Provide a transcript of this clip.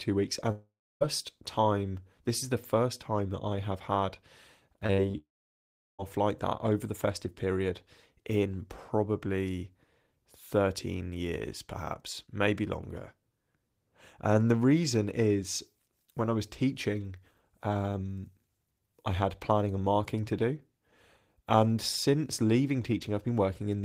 two weeks. And first time, this is the first time that I have had a off like that over the festive period in probably 13 years, perhaps, maybe longer. And the reason is when I was teaching, um, I had planning and marking to do. And since leaving teaching, I've been working in